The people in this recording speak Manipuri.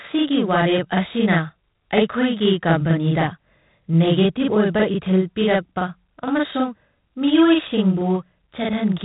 ꯃꯁꯤꯒꯤ ꯋꯥꯔꯦꯞ ꯑꯁꯤꯅ ꯑꯩꯈꯣꯏꯒꯤ ꯀꯝꯄꯅꯤꯗ ꯅꯦꯒꯦꯇꯤꯕ ꯑꯣꯏꯕ ꯏꯊꯤꯜ ꯄꯤꯔꯛꯄ ꯑꯃꯁꯨꯡ ꯃꯤꯑꯣꯏꯁꯤꯡꯕꯨ ꯆꯠꯍꯟꯈꯤꯕ